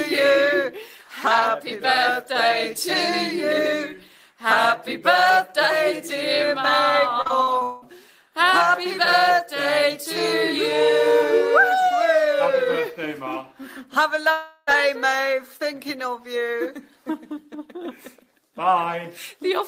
you. Happy birthday to you. Happy birthday, dear Mayron. Happy birthday to you. Happy birthday, Mom. Have a lovely day, Maeve. Thinking of you. Bye. The